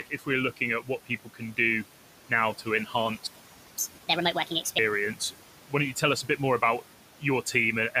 Nick, if we're looking at what people can do now to enhance their remote working experience, why don't you tell us a bit more about your team and,